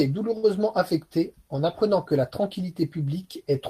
douloureusement affecté en apprenant que la tranquillité publique est